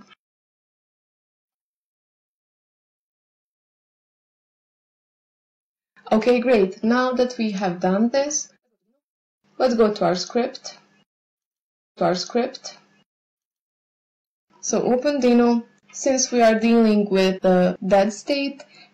Okay, great. Now that we have done this, let's go to our script. So open Dino. Since we are dealing with the dead state,